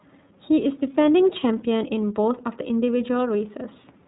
he is the defending champion in both of the individual races